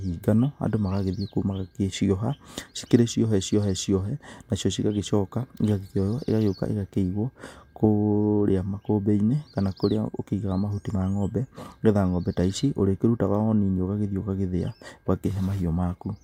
ngano. Andũ magagĩthiĩ kũu magagĩcioha cikĩrĩ ciohe ciohe na cio ciga gĩcoka igakĩoyũo ĩgagĩũka ĩgakĩigũo kũrĩa makũmbĩ-inĩ kana kũrĩa ũkĩigaga mahuti ma ngʹombe nĩgetha ngʹombe ta ici ũrĩkĩrutaga o nini ũgagĩthiĩ ũgagĩthĩa ũgakĩhe mahiũ maku.